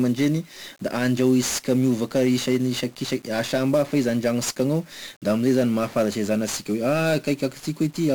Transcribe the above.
aman-dreny, da andrahoinsika miovaka isany isakisak- samby hafa izy andragnonsikany ao da amizay zany mahafantatry e zanasika oe ah kaiky akô ty koa ty